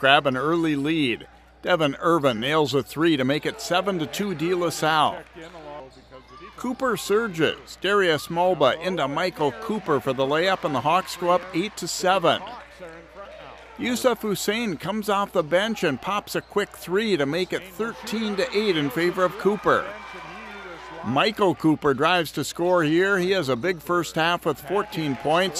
grab an early lead. Devin Irvin nails a three to make it 7 to 2 De La Salle. Cooper surges. Darius Mulba into Michael Cooper for the layup, and the Hawks go up 8 to 7. Yusuf Hussein comes off the bench and pops a quick three to make it 13 to 8 in favor of Cooper. Michael Cooper drives to score here. He has a big first half with 14 points.